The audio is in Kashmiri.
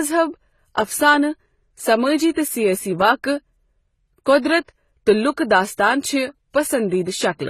مذہب، افسانہٕ، سمٲجی تہٕ سیٲسی واقعہٕ، قۄدرت تہٕ لوٗکِہ داستان چھِ پسندیدٕ شکلہٕ۔